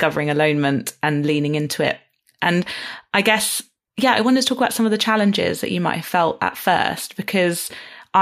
discovering alonement and leaning into it. And I guess, yeah, I wanted to talk about some of the challenges that you might have felt at first, because